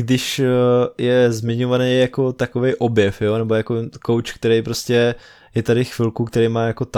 když eh, je zmiňovaný jako takový objev, jo, nebo jako coach, který prostě je tady chvilku, který má jako